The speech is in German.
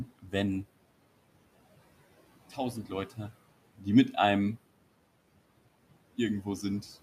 wenn tausend Leute, die mit einem irgendwo sind,